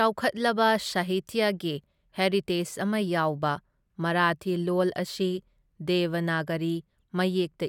ꯆꯥꯎꯈꯠꯂꯕ ꯁꯥꯍꯤꯇ꯭ꯌꯒꯤ ꯍꯦꯔꯤꯇꯦꯖ ꯑꯃ ꯌꯥꯎꯕ, ꯃꯔꯥꯊꯤ ꯂꯣꯜ ꯑꯁꯤ ꯗꯦꯕꯅꯥꯒꯔꯤ ꯃꯌꯦꯛꯇ